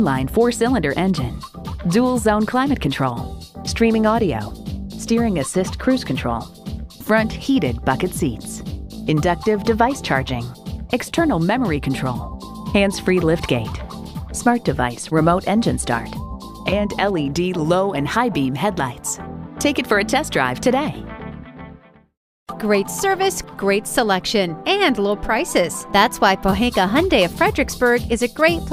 Inline four-cylinder engine, dual zone climate control, streaming audio, steering assist cruise control, front heated bucket seats, inductive device charging, external memory control, hands-free liftgate, smart device remote engine start, and LED low and high beam headlights. Take it for a test drive today. Great service, great selection, and low prices. That's why Pohanka Hyundai of Fredericksburg is a great